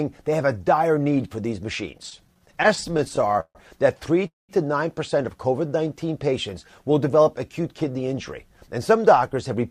they have a dire need for these machines. Estimates are that 3 to 9% of COVID 19 patients will develop acute kidney injury. And some doctors have